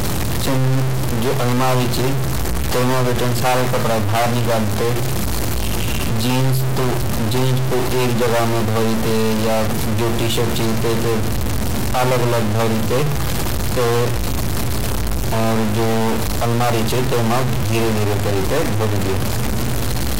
अलमारी ते हम अगर कपडेगी अलमारी ची ता वेते खाली कला अर बहार निकालिते ऊ कपड़ु ते ड्रेसिंग से तै करिते अलग-अलग पैंट अलग जगह टीशर्ट अलग जगह अर अपना सूट अलग-अलग जगह सेट करीते वे अलमारी मा सेट करीते लागला।